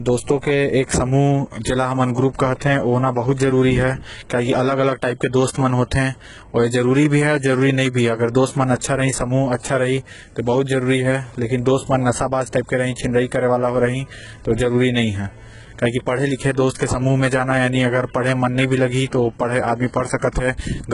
दोस्त मन के साथ होना बहुत जरूरी हे काबर की अलग अलग प्रकार के दोस्त होते जो अलग अलग वक्त म काम आते आऊ जैसे नहीं भी होना जरूरी हे कि तोला अकेले सब अपने से करना